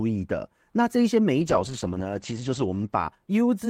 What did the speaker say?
意的。那这一些美角是什么呢？其实就是我们把 U 字